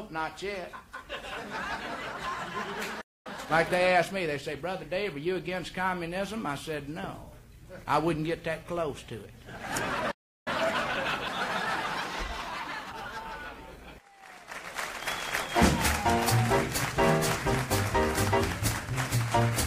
not yet." like they asked me, they say, "Brother Dave, are you against communism?" I said, "No, I wouldn't get that close to it."